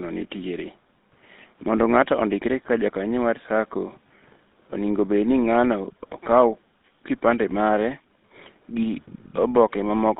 no nitiere. Mondo ng'ato ondikre kaka ja kanyo mar SACCO, onego bed ni ng'ano okaw kipande mare gi oboke mamoko